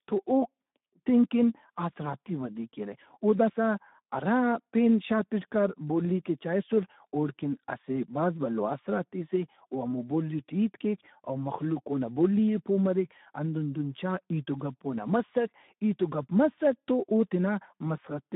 تو اوک تین کن آسراتی ودی کیرہ۔ او داسا ہرا پین شارتے ٹے کاربولیک ئے چائسُراوڑکن اسہ بھاز بھلو آسراتِیس اے، او ہمو بولی ٹے ہیت کیک اومخلوق اونا بولی ئے پو مریک ہندن دہن چا ہیت و گپ اونا مسّک۔ ہیت و گپ مسک تو او تینا مسخت